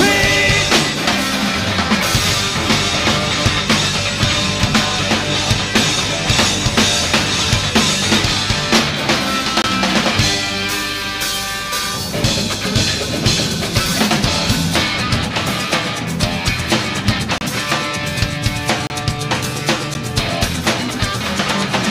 peace.